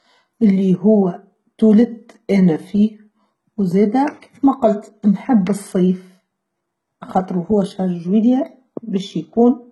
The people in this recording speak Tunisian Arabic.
اللي هو تولدت أنا فيه وزادة ما قلت نحب الصيف خاطر هو شهر جويدية بيش يكون